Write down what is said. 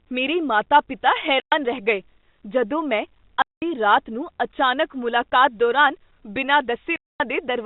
ਮੇਰੇ ਮਾਤਾ ਪਿਤਾ ਹੈਰਾਨ ਰਹਿ ਗਏ ਜਦੋਂ ਮੈਂ ਅੱਧੀ ਰਾਤ ਨੂੰ ਅਚਾਨਕ ਮੁਲਾਕਾਤ ਦੌਰਾਨ ਬਿਨਾਂ ਦੱਸੇ ਦੇ